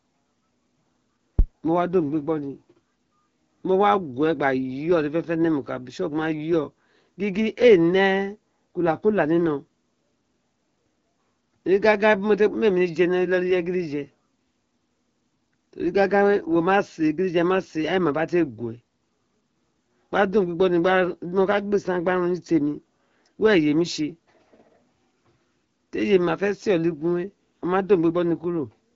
mo wa dat omi we ni mo wa gy we igba ye dede fènéféné mo ka yọ gin gin ééi né kuk ku k tr o winó ton igangan we mi éé nemr lé ni iloli ireye gidye to ri igangan we wo ma sin ireye gidye êe mabra ti ẽe gu wé di mo ka do mì gbigbo ni gbe gbe isan gba rin temi were iyemi tsi ee to ri iyenr ma fé si eê oligum we o ma da omí.